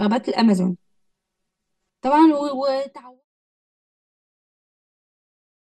غابات الامازون طبعا و- وتعورت و- ورجليها اتكسرت وايديها اتكسرت والحاجات